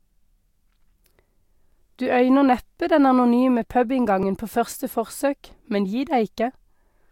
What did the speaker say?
Du øyner neppe den anonyme pubinngangen på første forsøk, men gi deg ikke.